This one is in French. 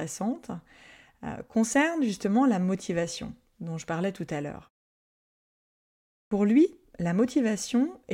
intéressante, euh, concerne justement la motivation dont je parlais tout à l'heure. Pour lui, la motivation